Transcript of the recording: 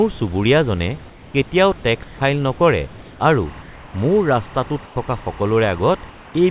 চুবুৰীয়াজনে কেতিয়াও tax file নকৰে আৰু মোৰ ৰাস্তাটোত থকা সকলোৰে আগত এই বিষয়ে